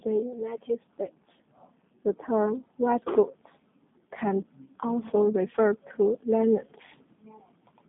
the United States, the term "white goods" can also refer to linens.